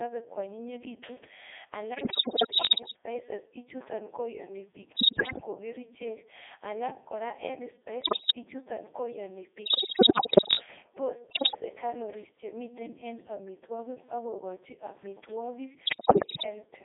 koanyinyegitu, alka agot en spices ichuton koyani biik chechang ko kerichek alak kora en spices ichu kyani biik alak kole bose calories che miten en amitwogik ak kogochi amitwogik koik healthy.